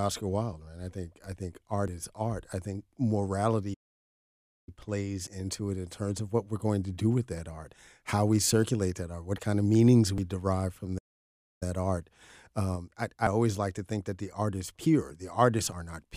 Oscar Wilde, man. I think I think art is art. I think morality plays into it in terms of what we're going to do with that art, how we circulate that art, what kind of meanings we derive from that art. Um, I, I always like to think that the art is pure. The artists are not